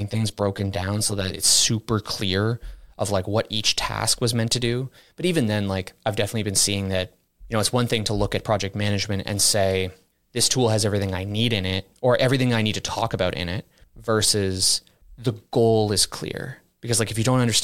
things broken down so that it's super clear of like what each task was meant to do but even then like i've definitely been seeing that you know it's one thing to look at project management and say this tool has everything i need in it or everything i need to talk about in it versus the goal is clear because like if you don't understand